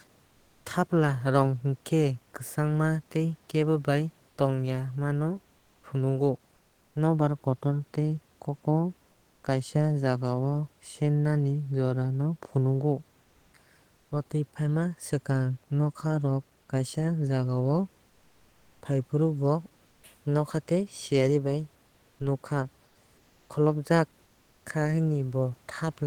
Thapla rong khe kwchangma tei kebo bai tonngyama no phunogo. Nokbar kotor tei koko kaaisa jaga senani jora no phonogo. Watui faima swkang nokha rok kaaisa jaga o faifuru bo nokha tei siyari bai nokha kholopjag khai bo thapla